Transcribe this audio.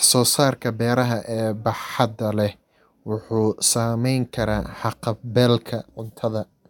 Wax-soo-saarka beeraha ee baaxadda leh wuxuu saameyn karaa haqab-beelka cuntada.